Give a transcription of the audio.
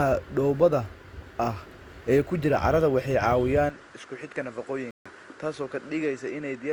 dhoobada ah ee ku jira carrada waxay caawiyaan isku xidhka nafaqooyinka, taas oo ka dhigaysa inay diyaar